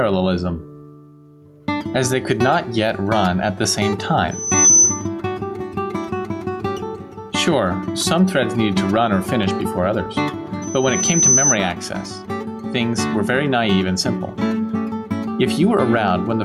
parallelism, as they could not yet run at the same time. Sure, some threads needed to run or finish before others, but when it came to memory access, things were very naive and simple. If you were around when the